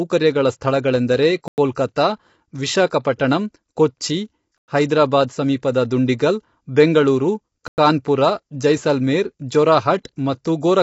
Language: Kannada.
ಸೌಕರ್ಯಗಳ ಸ್ಥಳಗಳೆಂದರೆ ಕೋಲ್ಕತಾ, ವಿಶಾಖಪಟ್ಟಣಂ, ಕೊಚ್ಚಿ, ಹೈದ್ರಾಬಾದ್ ಸಮೀಪದ ದುಂಡಿಗಲ್, ಬೆಂಗಳೂರು, ಕಾನ್ಪುರ, ಜೈಸಲ್ಮೇರ್, ಜೊರಾಹಟ್ ಮತ್ತು ಗೋರಖ್